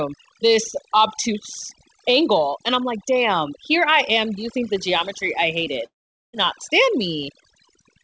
this obtuse angle and i'm like damn here i am using the geometry i hated cannot stand me